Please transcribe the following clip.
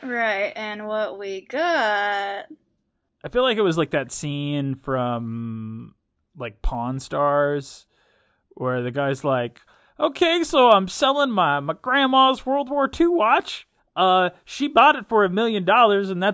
Right, and what we got. I feel like it was like that scene from like Pawn Stars where the guy's like, okay, so I'm selling my, my grandma's World War II watch uh, she bought it for a million dollars, and that's